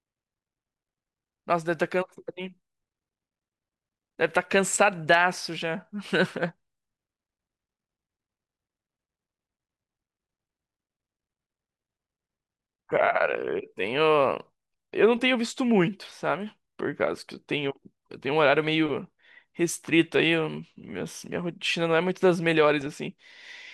Nossa, deve estar cansado, hein? Deve estar cansadaço já. Cara, eu tenho. Eu não tenho visto muito, sabe? Por causa que eu tenho. Eu tenho um horário meio restrito aí. eu- minhas- Minha, rotina não é muito das melhores, assim.